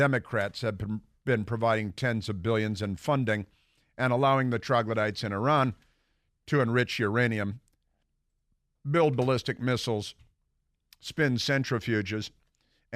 Democrats have been, been providing tens of billions in funding, and allowing the troglodytes in Iran to enrich uranium, build ballistic missiles spin centrifuges